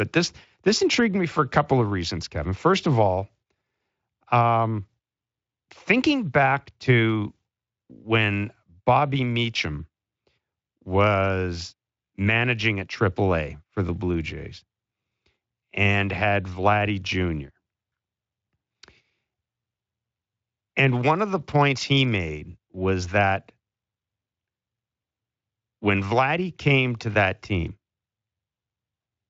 But this this intrigued me for a couple of reasons, Kevin. First of all, um, thinking back to when Bobby Meacham was managing at AAA for the Blue Jays and had Vladdy Jr. And one of the points he made was that when Vladdy came to that team,